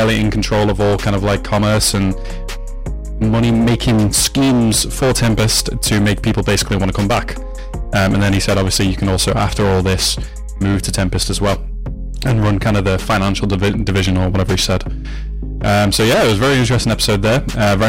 in control of all kind of like commerce and money making schemes for Tempest to make people basically want to come back. Um, and then he said, obviously, you can also, after all this, move to Tempest as well and run kind of the financial div division or whatever he said. Um, so yeah, it was a very interesting episode there. Uh, very